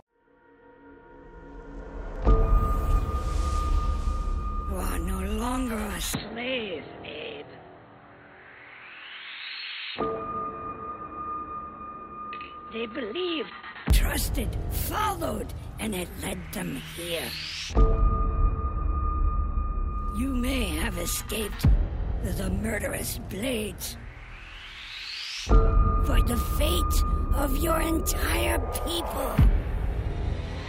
are no longer a slave, Abe. They believed, trusted, followed, and it led them here. You may have escaped the murderous blades, but the fate of your entire people.